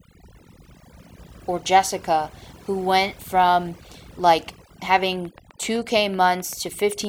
Or Jessica, who went from like having 2K months to 15K